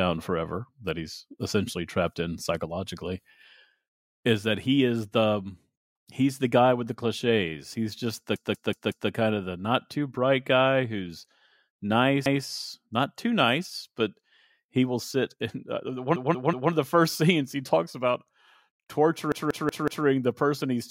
town forever, that he's essentially trapped in psychologically, is that he is the he's the guy with the cliches. He's just the kind of the not too bright guy who's nice, not too nice, but he will sit in uh, one of the first scenes he talks about torturing the person he's